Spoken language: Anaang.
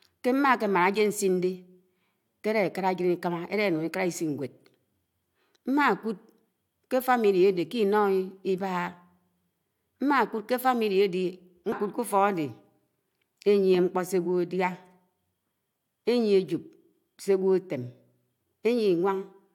ké m̱má ke máṉ ájen nsin dē elákálá ájen Ikámá, elá nún Ikálá Isin ṉwéd, m̱mákúd kē úfók áde Inọ Ibáhá, eýie ṉkpo sé ágiw̄o adia, eyie ajop se agwo átem, eȳie, Inwāng